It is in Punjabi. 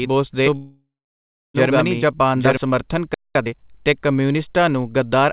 ਸੁਭਾਸ਼ ਬੋਸ ਦੇ ਜਰਮਨੀ-ਜਾਪਾਨ ਦਾ ਸਮਰਥਨ ਕਰਦੇ ਤੇ ਕਮਿਊਨਿਸਟਾਂ ਨੂੰ ਗਦਾਰ